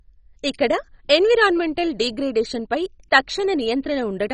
ఇక్కడ environmental degradation పై తక్షణ నియంత్రణ ఉండటం